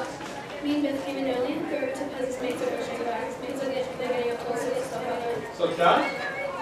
Thoughts? Me and Beth came in early and threw it to Pez's mates over Shanghai. Turns out they're getting up to all sorts of stuff out there. So that?